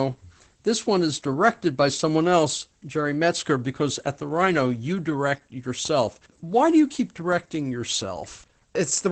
this one is directed by someone else, Jerry Metzger, because at the Rhino, you direct yourself. Why do you keep directing yourself? It's the